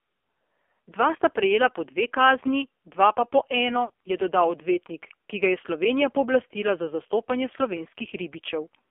Dva sta prejela po dve kazni, dva pa po eno, je dodal odvetnik, ki ga je Slovenija pooblastila za zastopanje slovenskih ribičev.